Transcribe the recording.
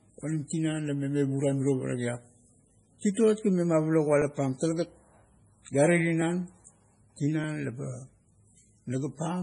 onim tinan la ime meburuam mirio parakiap. Tituot ga ime mavalo kualap pam, talegat gare tinan, tinan laba, nagap pam